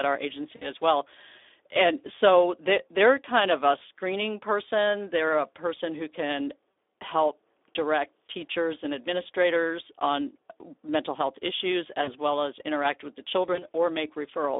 our agency as well. And so they're, they're kind of a screening person. They're a person who can help direct teachers and administrators on mental health issues as well as interact with the children or make referrals